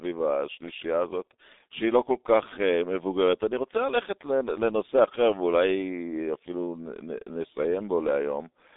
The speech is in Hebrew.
סביב השלישייה הזאת, שהיא לא כל כך אה, מבוגרת. אני רוצה ללכת לנושא אחר, ואולי אפילו נסיים בו להיום,